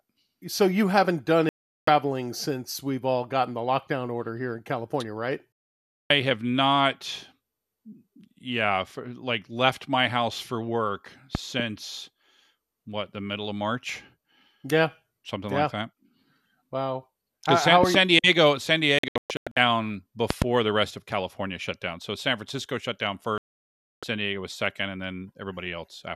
So you haven't done traveling since we've all gotten the lockdown order here in California, right? I have not yeah, for, like left my house for work since what the middle of March. Yeah, something yeah. like that. Wow. How, San, how San, Diego, San Diego shut down before the rest of California shut down. So San Francisco shut down first, San Diego was second, and then everybody else